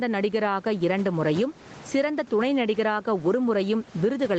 நடிகராக இரண்டு முறையும், சிறந்த துணை நடிகராக ஒரு முறையும் விருதுகளை